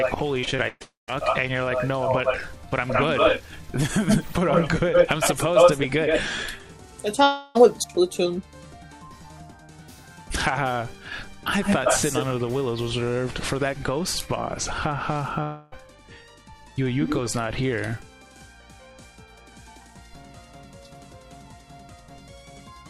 holy shit, I suck, and you're like, no, oh, but but I'm good. but I'm good. I'm supposed to be good. That's how with Splatoon. Haha. I, thought sitting under the willows was reserved for that ghost boss. Ha ha ha. Yuyuko's not here.